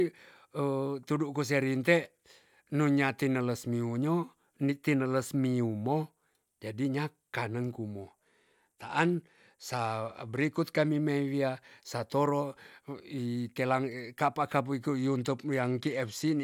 tudu ku serinte nunnya tineles miunyu ni tineles miumo jadi nya kanen kumo taan sa brikut kami mei wia satoro ikelang kapa kapuiku yuntep wian kfc ni